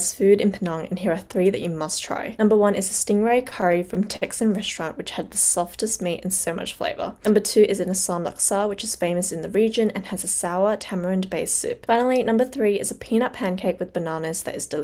food in Penang and here are three that you must try. Number one is a stingray curry from Teksen restaurant which had the softest meat and so much flavour. Number two is an Assam laksa which is famous in the region and has a sour tamarind based soup. Finally, number three is a peanut pancake with bananas that is